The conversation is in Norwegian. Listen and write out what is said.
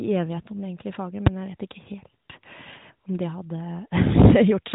i evighet om egentlig faget, men jeg vet ikke helt om det hadde gjort